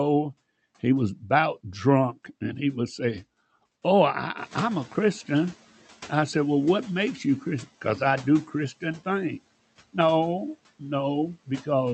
ago. He was about drunk, and he would say, "Oh, I, I'm a Christian." I said, "Well, what makes you Christian?" Because I do Christian thing. No, no, because